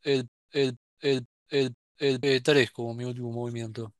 F3 como mi último movimiento.